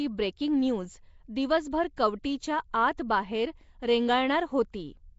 Breaking news दिवसभर कवटीच्या आतबाहेर रेंगाळणार होती.